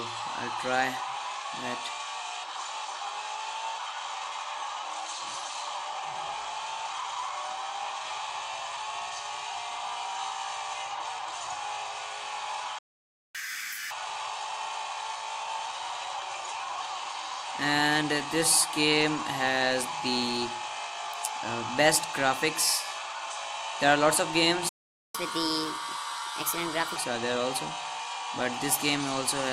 I'll try that and this game has the uh, best graphics there are lots of games with the excellent graphics are there also but this game also